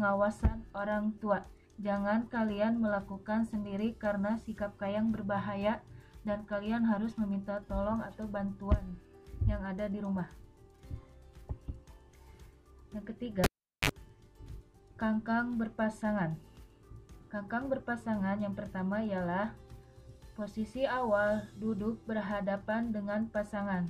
pengawasan orang tua. Jangan kalian melakukan sendiri karena sikap kalian berbahaya dan kalian harus meminta tolong atau bantuan yang ada di rumah. Yang ketiga, kangkang berpasangan. Kangkang berpasangan yang pertama ialah posisi awal duduk berhadapan dengan pasangan.